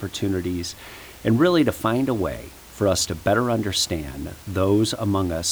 opportunities, and really to find a way for us to better understand those among us